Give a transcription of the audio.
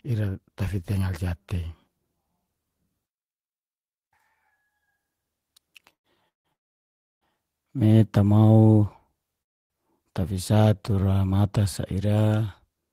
ira tafitengal jatei. Me tamau tafisa tura mata sa ira,